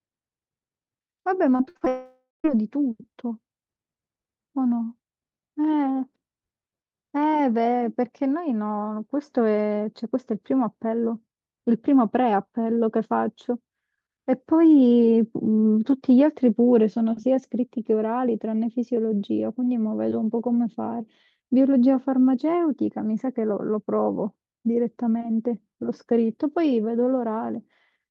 Vabbè, ma tu fai di tutto, o no? Eh. Eh beh, perché noi no, questo è, cioè, questo è il primo appello, il primo pre-appello che faccio. E poi mh, tutti gli altri pure sono sia scritti che orali, tranne fisiologia, quindi mo vedo un po' come fare. Biologia farmaceutica, mi sa che lo, lo provo direttamente, l'ho scritto, poi vedo l'orale,